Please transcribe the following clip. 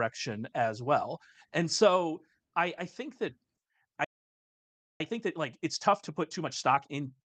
direction as well. And so I I think that I think that like it's tough to put too much stock in